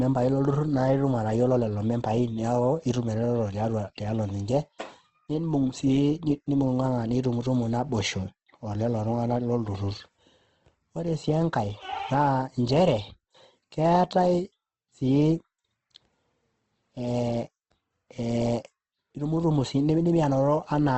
irmembai loturur naa itum atayiolo lelo membai niaku itum ereteto tialo ninche , nibung sii, nibunganga nitumutumu naboisho olelo tunganak loltururur. Ore sii enkae naa keetae sii ee ee itumutumu sii , indimidimi anoto